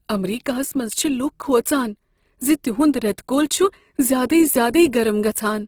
امریکاہس منٛز چھ لوٗکھ کھوژان ز تِہنٛد ریتہٕ کول چھ زیادے زیادٕے گرم گژھان۔